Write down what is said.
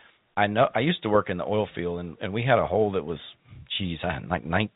I know I used to work in the oil field and, and we had a hole that was, geez, I had like